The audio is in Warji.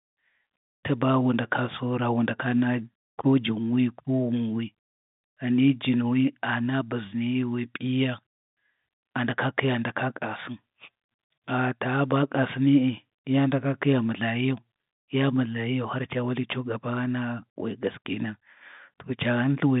taba wu ndaka Sora wu ndaka naha ko Jinwi ko Wunwi, ghani Jinuwi a na baʒiniyi wi P’iyiya a ndaka khiya ndaka kasin gha ta ba kasini’i ya ndaka khiya mulhayi’yau, ya mulhayiyau har ca wali cuga ba ghana wi gaskina. To Ca ghanlthi wi